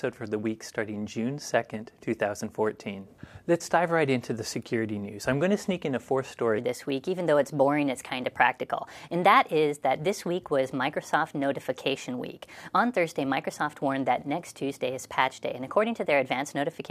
for the week starting June 2nd, 2014. Let's dive right into the security news. I'm going to sneak in a fourth story this week, even though it's boring, it's kind of practical. And that is that this week was Microsoft Notification Week. On Thursday, Microsoft warned that next Tuesday is patch day, and according to their advance notification,